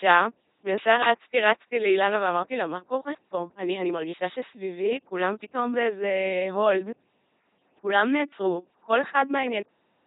אדישה, וישר אצתי, רצתי לאילנה ואמרתי לה, מה קורה פה? אני, אני מרגישה שסביבי כולם פתאום באיזה הולד, כולם נעצרו, כל אחד מהעניינים שלו,